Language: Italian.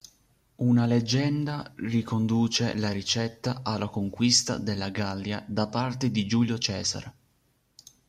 Una leggenda riconduce la ricetta alla conquista della Gallia da parte di Giulio Cesare.